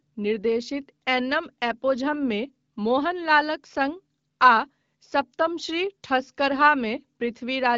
निर्देशित एन्नम एपोझममे मोहनलालक सङ्ग आ सप्तमश्री ठस्करहामे पृथ्वीराजक